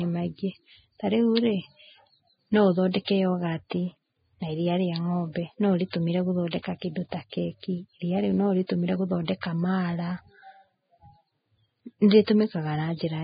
maingĩ. Ta rĩu rĩ no ũthondeke yoghurt, na iria rĩa ng'ombe no ũrĩtũmĩre gũthondeka kĩndũ ta keki, iria rĩu no ũrĩtũmĩre gũthondeka mala. Nĩ rĩtũmĩkaga na njĩra